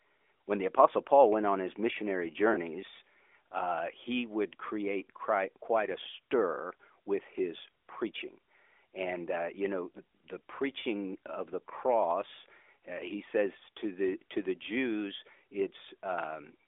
When the Apostle Paul went on his missionary journeys, uh, he would create cri- quite a stir with his preaching. And, uh, you know, the, the, preaching of the cross, uh, he says to the, to the Jews, it's, um,